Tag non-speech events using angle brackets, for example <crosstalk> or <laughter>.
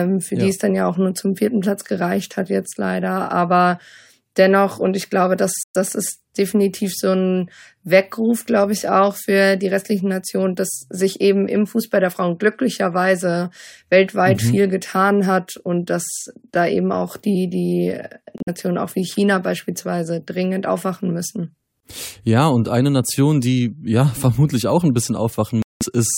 ähm, für ja. die es dann ja auch nur zum vierten Platz gereicht hat jetzt leider. Aber dennoch, und ich glaube, das, das ist definitiv so ein Weckruf, glaube ich, auch für die restlichen Nationen, dass sich eben im Fußball der Frauen glücklicherweise weltweit mhm. viel getan hat und dass da eben auch die, die Nationen, auch wie China beispielsweise, dringend aufwachen müssen. Ja, und eine Nation, die ja <laughs> vermutlich auch ein bisschen aufwachen ist